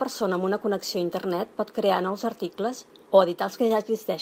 persona amb una connexió a Internet pot crear nous articles, o editar els que ja existeixen.